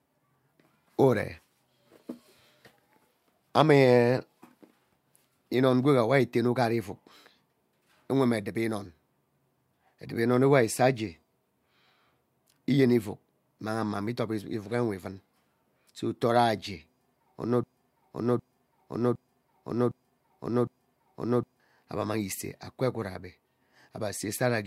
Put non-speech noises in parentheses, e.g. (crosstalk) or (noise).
uree (noise) amee inoi gweega we ari itene iyat ivug nwe nne edubo inoin edubo inoin isainje iyeni ivug immang amame ee ideop ivug nwe ivun so toraje ono we udo ebe ammang ise akwa egwood ebee. ebe see sara gee